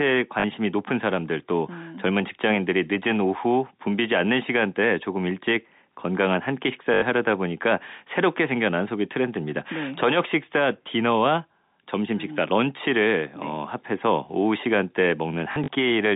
관심이 높은 사람들 또 음. 젊은 직장인들이 늦은 오후 붐비지 않는 시간대에 조금 일찍 건강한 한 끼 식사를 하려다 보니까 새롭게 생겨난 소비 트렌드입니다. 네. 저녁 식사 디너와 점심 식사 음. 런치를 네. 어, 합해서 오후 시간대 에 먹는 한 끼를